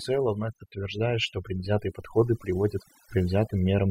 Венесуэла вновь подтверждает, что предвзятые подходы приводят к предвзятым мерам